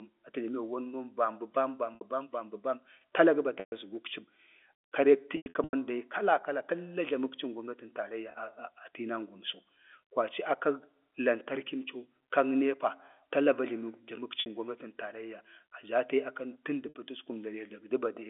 atu jlamiwa wanənon bam be bam bam bə bam bam bə bam, bam bə bam tala ga bata gazgukcəm karek tədya kəman dai tala kala kala talla jloməkcin gomnatən taraiyya a tinangwamso kwaci akag lantarkimco kan neepa tala va jləmən əbdaməkcin gomnatən taraiya va jatayin akan tən də pətəskum da nee dagdə baderi